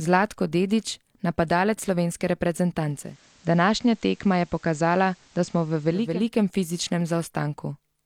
Zlatko Dedić, napadalec slovenske reprezentance: "Današnja tekma je pokazala, da smo v velikem fizičnem zaostanku.